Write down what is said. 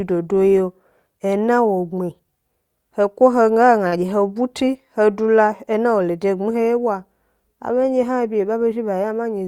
dodo yio ena wo gbmi, he ko he ga gna dye he butsi he du la ena wo de gbmi e he wyebwa, abendye hna bye ba be zhi ba yio m,